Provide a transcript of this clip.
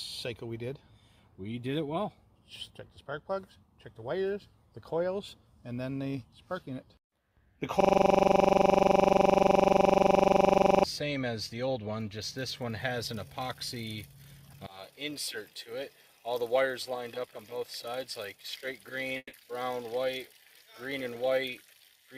cycle we did. We did it well. Just check the spark plugs, check the wires, the coils, and then the spark unit. The coils Same as the old one, just this one has an epoxy uh, insert to it. All the wires lined up on both sides, like straight green, brown, white, green and white, green